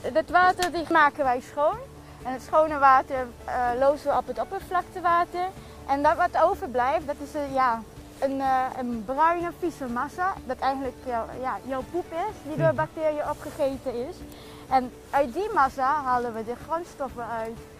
dat water die maken wij schoon. En het schone water uh, lozen we op het oppervlaktewater. En dat wat overblijft, dat is een, eh, ja, een, eh, een bruine vieze massa. Dat eigenlijk ja, jouw poep is, die door mhm. bacteriën opgegeten is. En uit die massa halen we de grondstoffen uit.